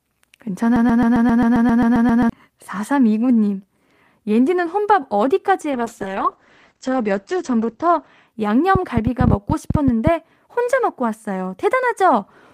괜찮아요. 4329님, 옌디는 혼밥 어디까지 해봤어요? 저 몇 주 전부터 양념 갈비가 먹고 싶었는데 혼자 먹고 왔어요. 대단하죠?